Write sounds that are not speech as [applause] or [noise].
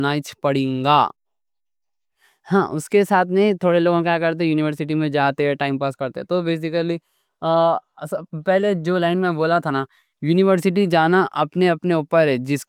پڑیں گا، ہاں اُس کے ساتھ نہیں۔ [hesitation] تھوڑے لوگ کیا کرتے ہیں یونیورسٹی میں جاتے ہیں ٹائم پاس کرتے ہیں۔ تو بسیکلی پہلے جو لائن میں بولا تھا نا، یونیورسٹی جانا اپنے اپنے اوپر ہے۔ جس